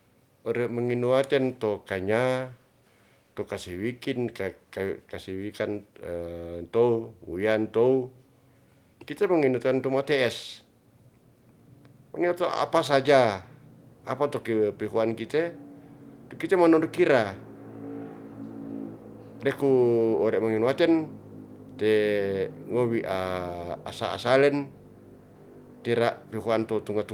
Ore manginuaten to kanya to kase wikin kase wikan to wi yan tow kite menginu tan tuma te'es menge to apa saja, apa to kiwe pihoan kite, i kite manor kira nde ku ore menginuaten te ngo wi asa-asalen tera pihoan to tunga